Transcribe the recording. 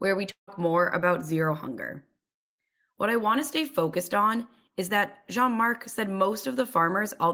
where we talk more about zero hunger. What I want to stay focused on is that Jean Marc said most of the farmers